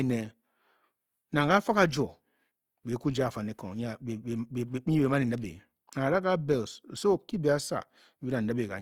ene, nang ke kafa ka jo, bei kwu ja afanikong nyi byi maan e nibe nang ara nyi a be o øso, okiji be asa nyi bi da ni- bě